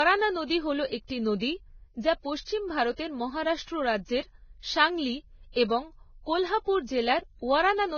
ওয়ারানা নদী হল একটি নদী যা পশ্চিম ভারতের মহারাষ্ট্র রাজ্যের সাংলি এবং কোলহাপুর জেলার ওয়ারানা